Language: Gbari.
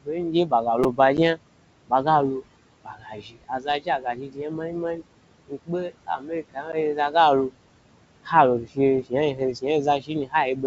bare nɗye ɓaga lo baɗye yna ɓaga lo ɓaga zhi aza zhi aga zhi de ayna mari mari nkpe e america hna eza galo, halo shi’o shna he shna eza shinyi ha yi ɓe